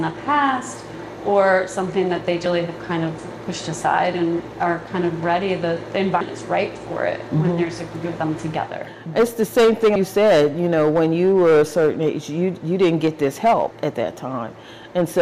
the past or something that they just really have kind of pushed aside and are kind of ready. The, environment is ripe for it mm-hmm. when there's a group of them together. It's the same thing, you said. You know, when you were a certain age, you you didn't get this help at that time, and